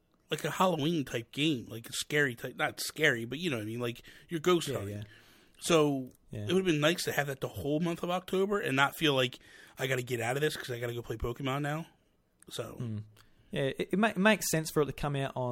like a Halloween type game, like a scary type, not scary, but you know what I mean, like you're ghost hunting. Yeah. So yeah. it would have been nice to have that the whole month of October and not feel like I got to get out of this because I got to go play Pokemon now. So mm. yeah, it, it, make, it makes sense for it to come out